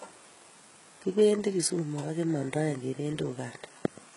Kipendi kisumu ak kimandaen kepee Uganda